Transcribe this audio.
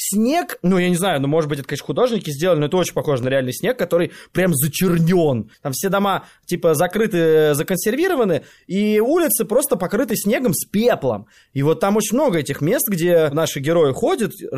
Снег, ну, я не знаю, ну, может быть, это, конечно, художники сделали, но это очень похоже на реальный снег, который прям зачернен. Там все дома, типа, закрыты, э, законсервированы, и улицы просто покрыты снегом с пеплом. И вот там очень много этих мест, где наши герои ходят,